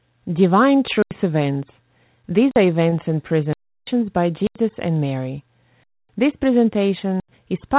Divine Truth Events. These are events and presentations by Jesus and Mary. This presentation is part